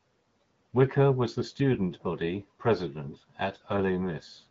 Wicker was the student body president at Ole Miss.